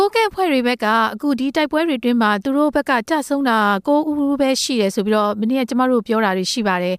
ိုးကန့်အဖွဲ့တွေဘက်က ဒီတိုက်ပွဲတွေအတွင်းမှာ သူတို့ဘက်က ကျဆုံးတာ ၉ ဦးပဲရှိတယ်ဆိုပြီးတော့ မနေ့က ကျမတို့ကို ပြောတာတွေရှိပါတယ်